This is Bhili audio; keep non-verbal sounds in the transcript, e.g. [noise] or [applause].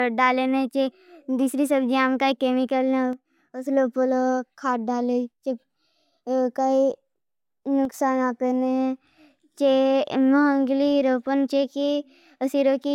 डालें हैं। दीसरी सब्जियां केमिकल खाड़ डालें हैं। [hesitation] काई नुक्सान आपें ते महंगली रोपन। [unintelligible] हमें